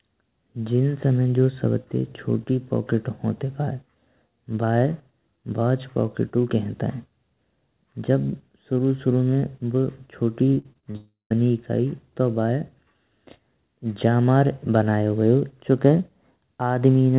जींस में जो सबसे छोटी पॉकेट होनते का है वये वॉच पॉकेटु कहनते। जब शुरू शुरू में बु छोटी बनी काई तो वये जमार बनाया गयो, चूंकि आदमी